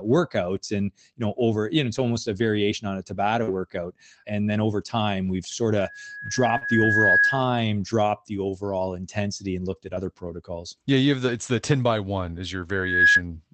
workouts and you know over you know it's almost a variation on a tabata workout and then over time we've sort of dropped the overall time dropped the overall intensity and looked at other protocols yeah you have the it's the 10 by 1 is your variation